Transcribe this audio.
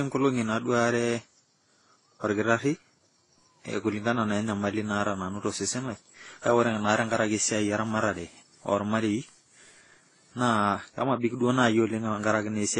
nkolong'i naduare orkitarri,e kulingana na enyamali naata nanu tosesen lai, kake ore naa tenkaraki esiai eramatare ormareii, naa kemabik duo nai oleng' tenkaraki naa